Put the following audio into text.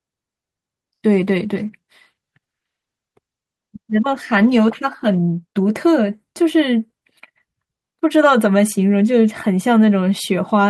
对对对，觉得韩牛它很独特，就是不知道怎么形容，就很像那种雪花